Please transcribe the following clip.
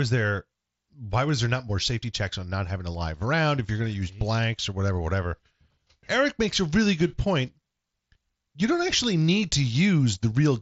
was there why was there not more safety checks on not having a live round if you're going to use blanks or whatever, whatever? Eric makes a really good point. You don't actually need to use the real